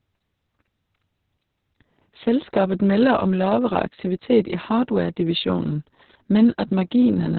Selskapet melder om lavere aktivitet i hardwaredivisjonen, men at marginene